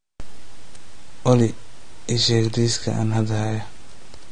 olly ii sheeg liiska aan hadda hayo